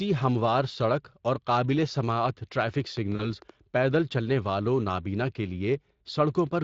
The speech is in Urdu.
ہموار سڑک اور قابل سماعت ٹریفک سگنلز پیدل چلنے والوں نابینا کے لیے سڑکوں پر